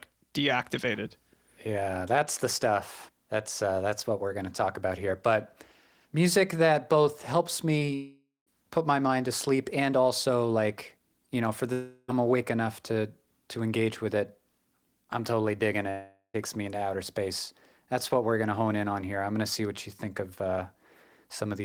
deactivated. Yeah, that's the stuff. That's uh, that's what we're going to talk about here. But music that both helps me put my mind to sleep and also like you know for the I'm awake enough to to engage with it, I'm totally digging takes me into outer space. That's what we're going to hone in on here. I'm going to see what you think of uh, some of